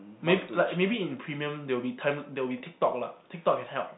mayb~ like maybe in premium there'll be time there will be tik-tok lah tik-tok can help